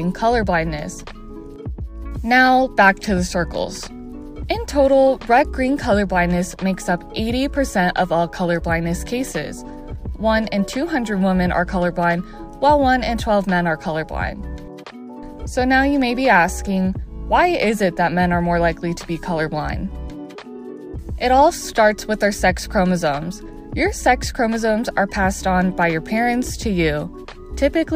color blindness. Now, back to the circles. In total, red green color blindness makes up 80% of all color blindness cases. 1 in 200 women are colorblind, while 1 in 12 men are colorblind. So now you may be asking, why is it that men are more likely to be colorblind? It all starts with our sex chromosomes. Your sex chromosomes are passed on by your parents to you. Typically,